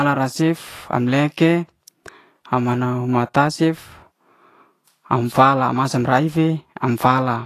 racef, am leke, ama na mata cef am fala masam raifi am fala.